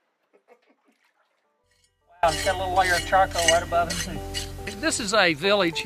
it's got a little layer of charcoal right above it this is a village